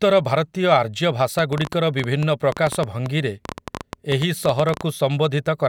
ଉତ୍ତର ଭାରତୀୟ ଆର୍ଯ୍ୟ ଭାଷାଗୁଡ଼ିକର ବିଭିନ୍ନ ପ୍ରକାଶ ଭଙ୍ଗୀରେ ଏହି ସହରକୁ ସମ୍ବୋଧିତ